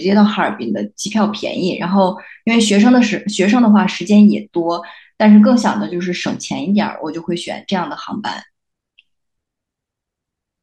接到哈尔滨的机票便宜。然后因为学生的时学生的话时间也多，但是更想的就是省钱一点儿，我就会选这样的航班。